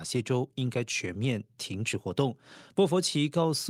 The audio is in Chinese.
些州应该全面停止活动。波佛奇告诉